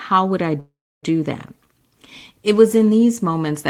How would I do that? It was in these moments that